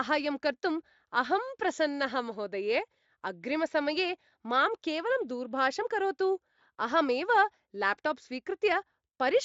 साहाय्यं कर्तुम् अहं प्रसन्नः, महोदये। अग्रिमसमये मां केवलं दूरभाषं करोतु, अहमेव ल्याप्टाप् स्वीकृत्य